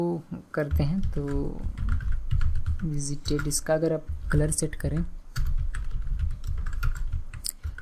करते हैं तो विजिटेड इसका अगर आप कलर सेट करें